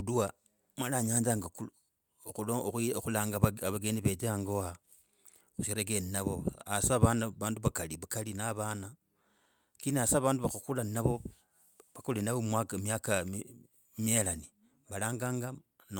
ndivudwa mana ayanzanga kilanga avageni vedzo hango wa kusherehekea navo haswa vandu va karibu na kali avana lakini hasa vandu va kukuula navo, vakuli navo miaka mielani. Valanganga